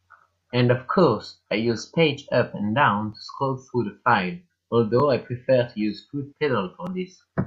And of course I use page up and down to scroll through the file, although I prefer to use foot pedals for this.